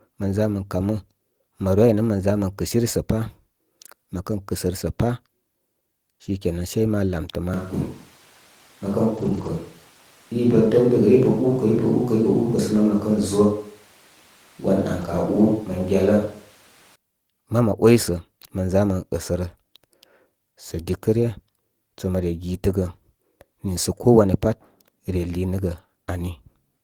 mən ʒa mən kamə maroroi áy nə’ mən ʒa mən kəsīri sə’ pa’. Mə kən kɨsərə pa’. Sí kenan sai ma lamtə ma, kūn. Mə kən kūn kə, í bə dəw dəgə í bə ũ kə, í bə úkə í bə ú, kə. Sə man məkən ʒo, wan an kə aa u̍ mən gwalə, mam aa oysə. Ma’n ʒa mən əsərə sə dikə ryə. Sə mə re gɨ́təyə nii sə sə ko wanya fat re lììnə̀ gə’ ani.